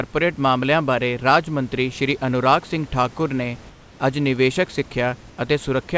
corporate ਮਾਮਲਿਆਂ ਬਾਰੇ ਰਾਜ ਮੰਤਰੀ ਸ਼੍ਰੀ ਅਨੁਰਾਗ ਸਿੰਘ ਠਾਕੁਰ ਨੇ ਅੱਜ ਨਿਵੇਸ਼ਕ ਸਿੱਖਿਆ ਅਤੇ ਸੁਰੱਖਿਆ